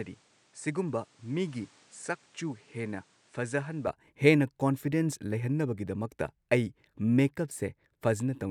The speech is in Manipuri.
ꯁꯤꯒꯨꯝꯕ ꯃꯤꯒꯤ ꯁꯛꯆꯨ ꯍꯦꯟꯅ ꯐꯖꯍꯟꯕ ꯍꯦꯟꯅ ꯀꯣꯟꯐꯤꯗꯦꯟꯁ ꯂꯩꯍꯟꯅꯕꯒꯤꯗꯃꯛꯇ ꯑꯩ ꯃꯦꯀꯞꯁꯦ ꯐꯖꯅ